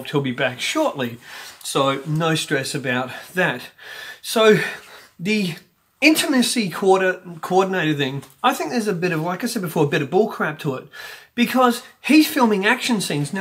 He'll be back shortly. So no stress about that. So the intimacy coordinator thing, I think there's a bit of, like I said before, a bit of bullcrap to it because he's filming action scenes. Now,